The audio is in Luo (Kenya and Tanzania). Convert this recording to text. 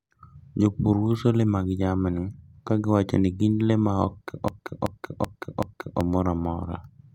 Jopur uso le mag jamni ka giwacho ni gin le ma ok moro amora.